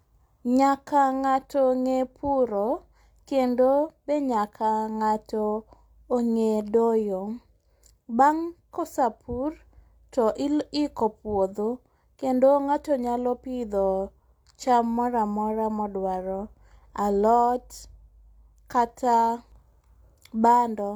Nyaka ng'ato ng'e puro kendo be nyaka ng'ato ong'e doyo. Bang' kose pur to i iko puodho kendo ng'ato nyalo pidho cham moro amora moduaro. Alot kata bando